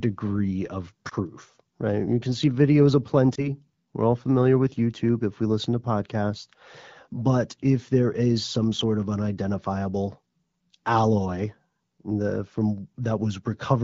degree of proof right? You can see videos aplenty. We're all familiar with YouTube if we listen to podcasts. But if there is some sort of unidentifiable alloy the, from that was recovered